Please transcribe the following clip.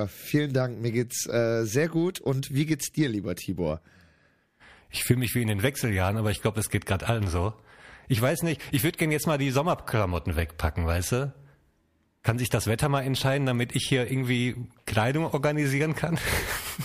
Vielen Dank. Mir geht's äh, sehr gut. Und wie geht's dir, lieber Tibor? Ich fühle mich wie in den Wechseljahren, aber ich glaube, es geht gerade allen so. Ich weiß nicht, ich würde gerne jetzt mal die Sommerklamotten wegpacken, weißt du? Kann sich das Wetter mal entscheiden, damit ich hier irgendwie Kleidung organisieren kann?